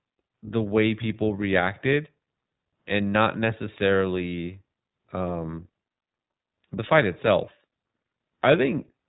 the way people reacted and not necessarily um, the fight itself. I think